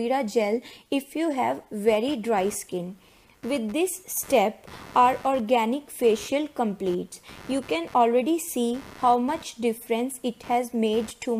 vera gel if you have very dry skin. With this step, our organic facial completes. You can already see how much difference it has made to